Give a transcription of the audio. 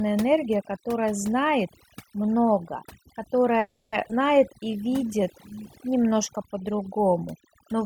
энергия, которая знает много, которая знает и видит немножко по-другому. Но